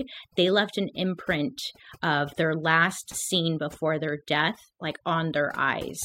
they left an imprint of their last scene before their death, like on their eyes.